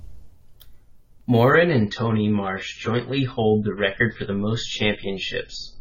Moran and Tony Marsh jointly hold the record for the most championships,